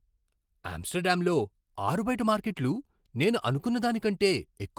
ఆమ్స్టర్డామ్లో ఆరుబయట మార్కెట్లు నేను అనుకున్న దానికంటే